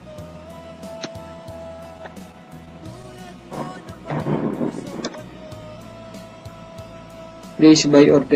place by order